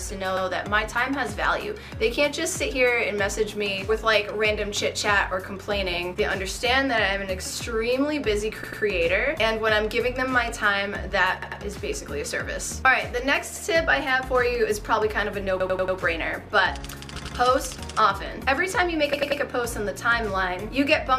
to know that my time has value. They can't just sit here and message me with like random chit chat or complaining. They understand that I'm an extremely busy creator and when I'm giving them my time that is basically a service. Alright, the next tip I have have for you is probably kind of a no-brainer, but post often. Every time you make a post on the timeline, you get